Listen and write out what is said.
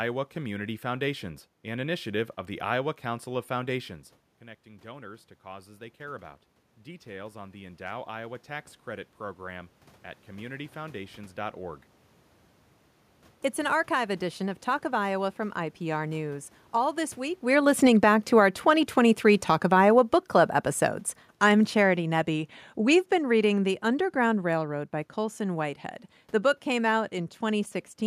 Iowa Community Foundations, an initiative of the Iowa Council of Foundations, connecting donors to causes they care about. Details on the Endow Iowa Tax Credit Program at communityfoundations.org. It's an archive edition of Talk of Iowa from IPR News. All this week, we're listening back to our 2023 Talk of Iowa Book Club episodes. I'm Charity Nebbe. We've been reading The Underground Railroad by Colson Whitehead. The book came out in 2016.